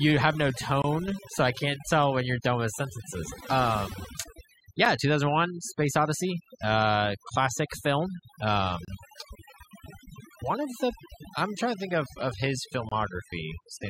You have no tone, so I can't tell when you're done with sentences. Um, yeah, 2001 Space Odyssey, uh, classic film. Um, one of the I'm trying to think of of his filmography, Stanley